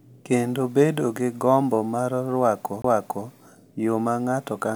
Kendo bedo gi gombo mar rwako yo ma ng’ato ka